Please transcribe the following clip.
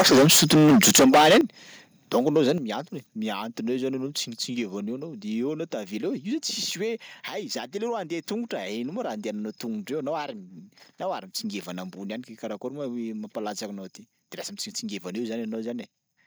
zany misontinao mijotso ambany any donko anao zany mihantona e mihantona eo zany anao mitsimitsingevana eo anao de anao tavela eo e, io zany tsisy hoe ay! za ty leroa andeha tongotra ino mo raha andehananao tongotry eo ianao ary n- ianao ary mitsingevana ambony any ke karakôry ma hoe mampalatsaka anao aty, de lasa mitsimitsingevana eo zany ianao zany e,